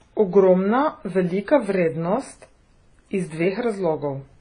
Ogromna, velika vrednost, iz dveh razlogov.